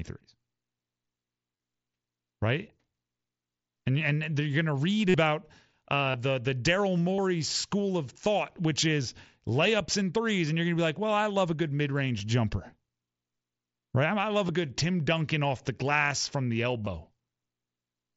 threes. Right? And and you're going to read about uh, the the Daryl Morey school of thought which is layups and threes, and you're going to be like, well, I love a good mid range jumper. Right? I love a good Tim Duncan off the glass from the elbow.